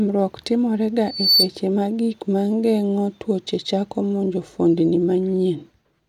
tamruok timore ga e seche ma gig mageng'o tuoche chako monjo fuondni manyien